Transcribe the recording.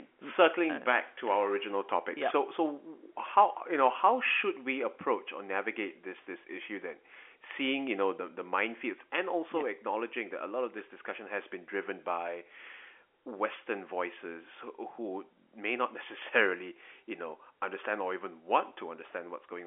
circling uh, back to our original topic. Yeah. So so how you know how should we approach or navigate this this issue then? Seeing you know the the minefields and also yeah. acknowledging that a lot of this discussion has been driven by Western voices who may not necessarily you know understand or even want to understand what's going